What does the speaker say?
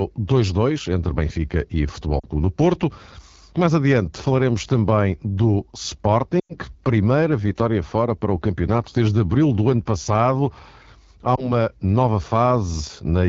2-2 entre Benfica e Futebol Clube do Porto. Mais adiante falaremos também do Sporting, primeira vitória fora para o campeonato desde abril do ano passado. Há uma nova fase na